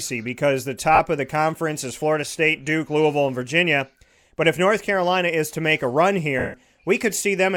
because the top of the conference is Florida State, Duke, Louisville, and Virginia. But if North Carolina is to make a run here, we could see them